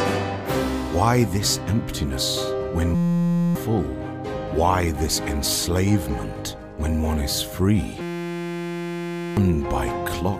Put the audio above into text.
Why this emptiness when full? Why this enslavement when one is free? run by